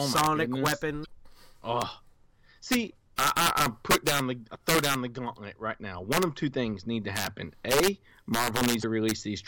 sonic goodness. weapon. Oh, see, I, I, I put down the I throw down the gauntlet right now. One of two things need to happen: a Marvel needs to release these